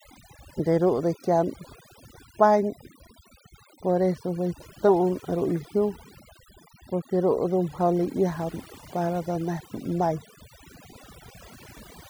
De ru ndujuy kian tapañ poreso tatun ru ljiu porque ndu mjau laiajaun para nda nep nmay.